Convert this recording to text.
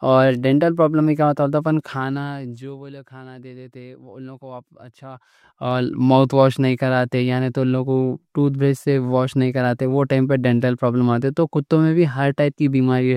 اور ڈینٹل پرابلم میں کیا مطلب ہوتا؟ اپنے کھانا بولے تو کھانا دے دیتے، انہوں کو اچھا ماؤتھ واش نہیں کراتے، یعنی انہوں کو ٹوتھ برش سے واش نہیں کراتے؛ وہ ٹائم پر ڈینٹل پرابلم آتے۔ تو کتوں میں بھی ہر ٹائپ کی بیماری